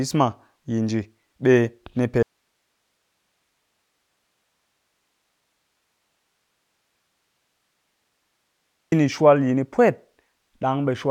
yi nji ɓe ni pe ni shwal yini pwet ɗang ɓe shwan